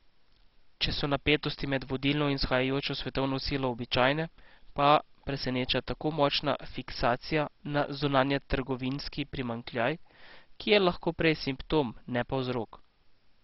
Če so napetosti med vodilno in vzhajajočo svetovno silo običajne, pa preseneča tako močna fiksacija na zunanjetrgovinski primanjkljaj, ki je lahko prej simptom, ne pa vzrok.